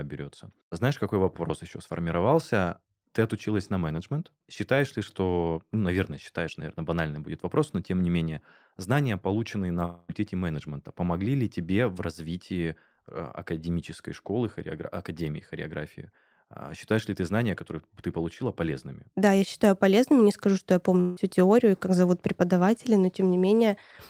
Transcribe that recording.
берется. Знаешь, какой вопрос еще сформировался? Ты отучилась на менеджмент. Считаешь ли, что, ну, наверное, считаешь, наверное, банальный будет вопрос, но тем не менее, знания, полученные на факультете менеджмента, помогли ли тебе в развитии э, академической школы, хореогра... академии хореографии? А считаешь ли ты знания, которые ты получила, полезными? Да, я считаю полезными. Не скажу, что я помню всю теорию, как зовут преподавателя, но тем не менее